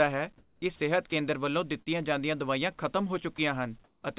ਹੈ ਕਿ ਸਿਹਤ ਕੇਂਦਰ ਵੱਲੋਂ ਦਿੱਤੀਆਂ ਜਾਂਦੀਆਂ ਦਵਾਈਆਂ ਖ਼ਤਮ ਹੋ ਚੁੱਕੀਆਂ ਹਨ ਅਤੇ